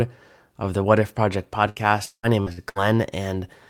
of the What If Project podcast. My name is Glenn, and